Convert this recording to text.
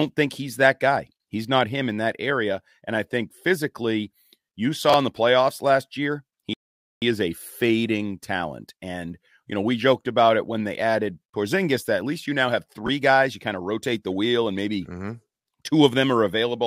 don't think he's that guy. He's not him in that area. And I think physically, you saw in the playoffs last year, he is a fading talent. And you know, we joked about it when they added Porzingis that at least you now have three guys. You kind of rotate the wheel, and maybe mm-hmm. two of them are available